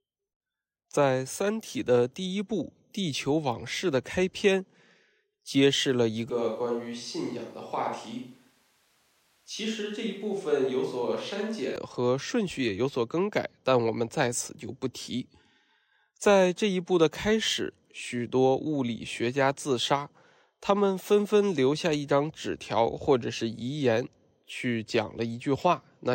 在《三体》的第一部。《地球往事》的开篇揭示了一个关于信仰的话题。其实这一部分有所删减和顺序也有所更改，但我们在此就不提。在这一步的开始，许多物理学家自杀，他们纷纷留下一张纸条或者是遗言，去讲了一句话，那